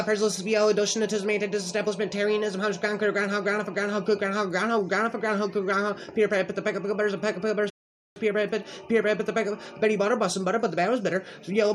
supercalifragilisticexpialidocious, disestablishmentarianism, hunch, groundhog, groundhog, groundhog, groundhog, cook, groundhog, groundhog, groundhog, groundhog, cook, groundhog, peer bread, but the peck of butters, a peck of butters, peer bread, but peer bread, but the peck of betty butter, bustin' butter, but the batter was bitter, yellow,